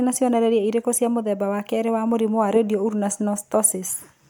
na cionereria irĩkũ cia mũthemba wa kerĩ wa mũrimũ wa Radio ulnar synostosis?